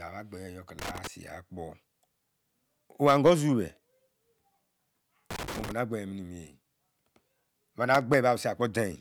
dau ba gbe yi yo ki lagha kpo. O angozi be omini agbe mini mi e. Bani agbe bisi bra kpo dein.